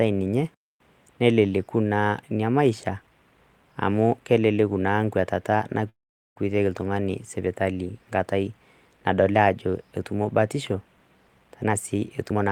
ninye neleleku naa inia maisha amu keleleku naa nkuatata nakwetieki iltung'ani sipitali nkatai nadoli ajo etumo batisho tenaa sii etumo naa